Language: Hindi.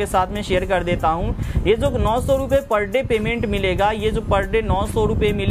साथ में शेयर कर देता हूँ ये जो नौ सौ पर डे पेमेंट मिलेगा ये जो पर डे नौ सौ पे